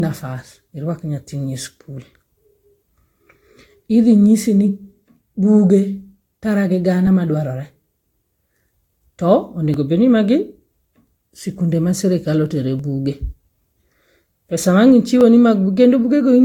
nafas iruak nyathini e sikul. Idhi nyisi ni buge tara gi gana madwarore to onego bedni magi sikunde ma sirkal otere buge. pesa ma ang' ichiwo ni mag bugeno kendo bugego